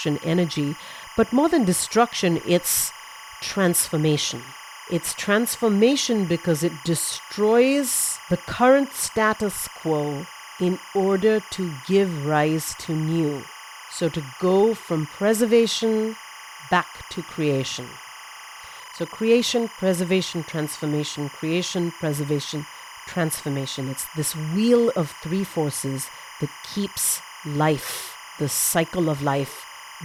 energy. But more than destruction, it's transformation. It's transformation because it destroys the current status quo in order to give rise to new. So, to go from preservation back to creation. So, creation, preservation, transformation, creation, preservation, transformation. It's this wheel of three forces that keeps life, the cycle of life,